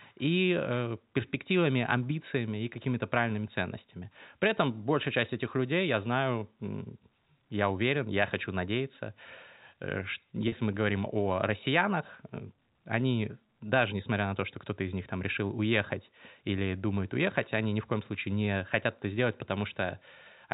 и перспективами, амбициями и какими-то правильными ценностями. При этом большая часть этих людей, я знаю, я уверен, я хочу надеяться, Э, если мы говорим о россиянах, э, они даже несмотря на то, что кто-то из них там решил уехать или думает уехать, они ни в коем случае не хотят это сделать, потому что